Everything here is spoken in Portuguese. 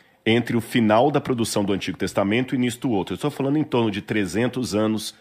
Entre o final da produção do Antigo Testamento e início do outro. Eu estou falando em torno de 300 anos